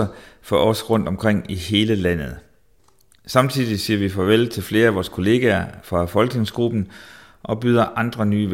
for os rundt omkring i hele landet. Samtidig siger vi farvel til flere af vores kollegaer fra Folketingsgruppen og byder andre nye